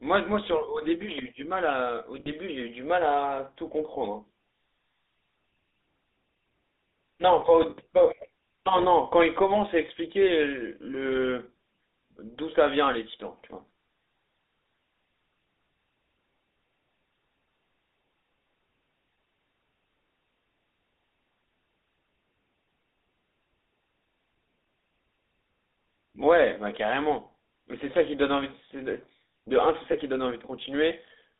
Moi, moi sur, au début, j'ai eu du mal à, au début, j'ai eu du mal à tout comprendre. hein. Non, pas au, pas- non, non, quand il commence à expliquer le, le- d'où ça vient, les titans, tu vois. Ouais, bah carrément. Mais c'est ça qui donne envie de, c'est de, de un, c'est ça qui donne envie de continuer.